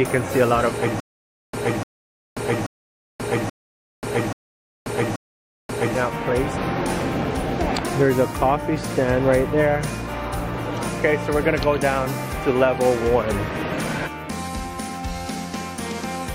can see a lot of exotic hangout place. There's a coffee stand right there. Okay, so we're gonna go down to level one.